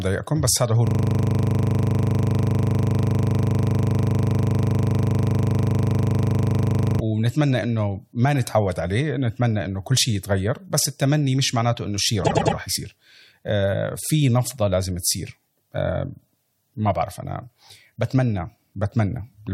ضايقكم بس هذا هو ونتمنى انه ما نتعود عليه نتمنى انه كل شيء يتغير بس التمني مش معناته انه الشيء راح يصير آه، في نفضه لازم تصير آه، ما بعرف انا بتمنى بتمنى